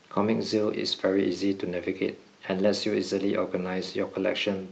comic Zeal is very easy to navigate and lets you easily organise your collection